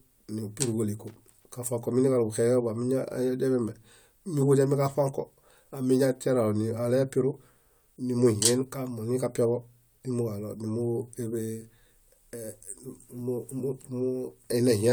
nípiruġaliko. Kafãko muiniġaɭo buxeġeḃom imiñ- añadememe miġudiamiġafãko amiñatiaralo alepiru nimbuhien kambuɭĩġapiaġo ímoġaɭo numueḃe e- mu- mu- enehierãhe